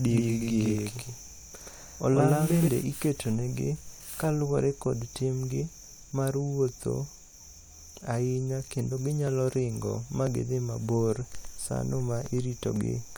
diegegi eki. Olang' bende iketo negi kaluwore kod timgi mar wuotho ahinya kendo ginyalo ringo ma gidhi mabor sano ma iritogi